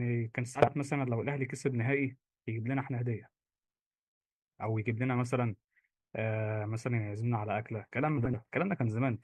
يعني كان ساعات مثلا لو الاهلي كسب نهائي يجيب لنا احنا هديه او يجيب لنا مثلا آه مثلا يعزمنا على اكله كلام من ده الكلام ده كان زمان في,